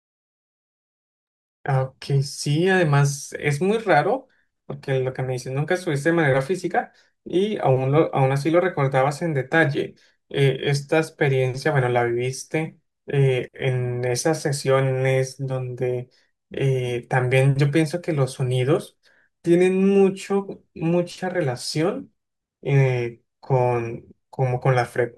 Ah, Ok, sí, además es muy raro, porque lo que me dices nunca estuviste de manera física y aún, lo- aún así lo recordabas en detalle. Eh, esta experiencia, bueno, la viviste eh, en esas sesiones donde eh, también yo pienso que los sonidos tienen mucho, mucha relación eh, con, como con las